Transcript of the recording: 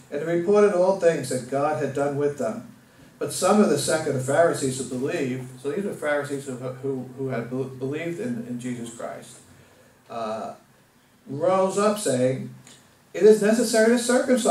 and they reported all things that God had done with them. But some of the sect of the Pharisees who believed, so these were Pharisees who, who, who had believed in, in Jesus Christ, uh, rose up saying, It is necessary to circumcise